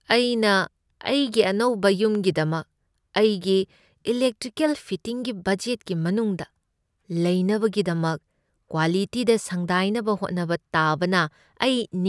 ꯑꯩꯅ ꯑꯩꯒꯤ ꯑꯅꯧꯕ ꯌꯨꯝꯒꯤꯗꯃꯛ ꯑꯩꯒꯤ ꯏꯂꯦꯛꯇ꯭ꯔꯤꯀꯦꯜ ꯐꯤꯇꯤꯡꯒꯤ ꯕꯖꯦꯠꯀꯤ ꯃꯅꯨꯡꯗ ꯂꯩꯅꯕꯒꯤꯗꯃꯛ ꯀ꯭ꯋꯥꯂꯤꯇꯤꯗ ꯁꯪꯗꯥꯏꯅꯕ ꯍꯣꯠꯅꯕ ꯇꯥꯕꯅ ꯑꯩ